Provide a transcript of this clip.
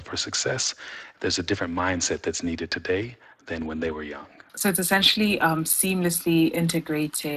for success, there's a different mindset that's needed today than when they were young. So it's essentially um, seamlessly integrating